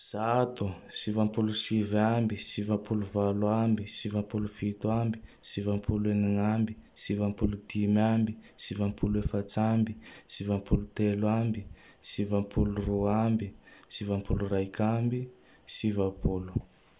Zato, sivampolo sivy ambe, sivapolo valo ambe, sivapolo fito ambe, sivampolo enin' ambe, sivampolo dimy ambe, sivampolo efatsy ambe, sivampolo telo ambe, sivampolo roa ambe, sivampolo raike ambe, sivapolo.